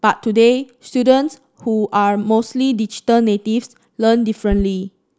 but today students who are mostly digital natives learn differently